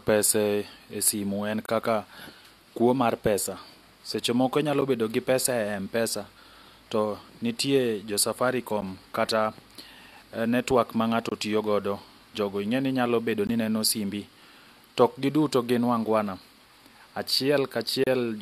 pesa e simu en kaka kuo mar pesa. Seche moko inyalo bedo gi pesa e M-pesa, to nitie jo Safaricom kata netwak ma ng'ato tiyogodo. Jogo ing'eni nyalo bedo ni neno simbi tok giduto gin wangwana. Achiel kachiel